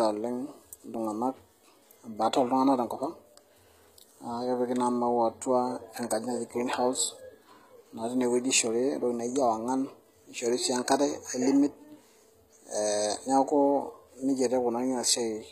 oleng' iltung'anak, ebata ooltung'anak te nkop ang'.naa kepiki naa maua atua enkaji nanji greehouse ,naa tine wueji ishori entoki naijo enkare, keishori sii ewang'an, ee neeku nejia taa ikunari ena siai